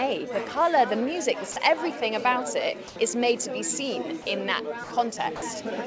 made. The colour, the music, everything about it is made to be seen in that context.